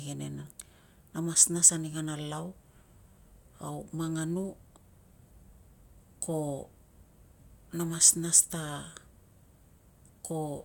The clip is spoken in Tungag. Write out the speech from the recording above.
igenen an na mas nas ani kana lau au manganu ko, na mas, nas ta ko